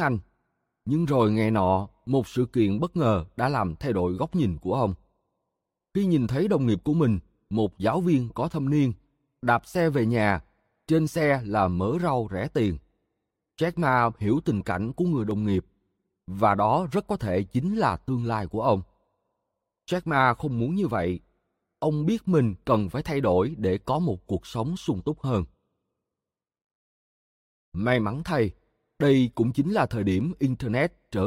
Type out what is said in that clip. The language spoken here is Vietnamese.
Anh, nhưng rồi ngày nọ một sự kiện bất ngờ đã làm thay đổi góc nhìn của ông. Khi nhìn thấy đồng nghiệp của mình, một giáo viên có thâm niên, đạp xe về nhà, trên xe là mỡ rau rẻ tiền. Jack Ma hiểu tình cảnh của người đồng nghiệp, và đó rất có thể chính là tương lai của ông. Jack Ma không muốn như vậy. Ông biết mình cần phải thay đổi để có một cuộc sống sung túc hơn. May mắn thay, đây cũng chính là thời điểm Internet trở